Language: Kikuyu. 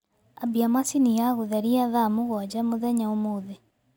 ambĩa machĩnĩ ya gutherĩa thaa mũgwanja mũthenya ũmũthĩ